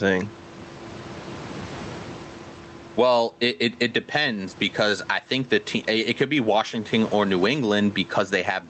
anything. Well, it, it, it, depends because I think the team it could be Washington or New England because they have